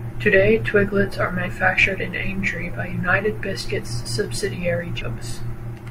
Today, Twiglets are manufactured in Aintree by United Biscuits subsidiary Jacob's.